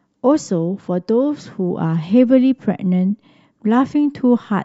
also for those who are heavily pregnant laughing too hard